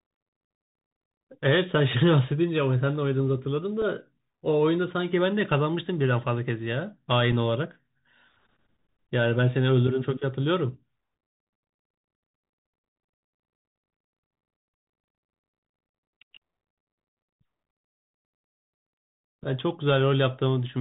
Evet sen şimdi bahsedince ama sen de oynadığımızı hatırladım da o oyunda sanki ben de kazanmıştım birden fazla kez ya. Hain olarak. Yani ben seni öldürdüğümü çok iyi hatırlıyorum. Ben çok güzel rol yaptığımı